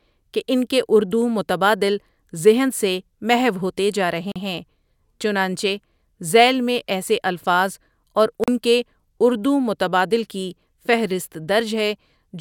کہ ان کے اردو متبادل ذہن سے محو ہوتے جا رہے ہیں، چنانچہ ذیل میں ایسے الفاظ اور ان کے اردو متبادل کی فہرست درج ہے